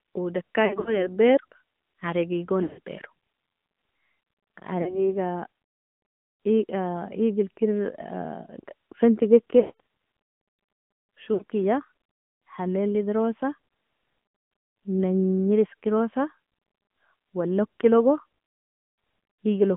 uui dakaigon irbiro, aragigon irbiro, aragiga iegil ker fantiga iker shokija, halail idrosa, nagnir iskerosa, walloki logo iegil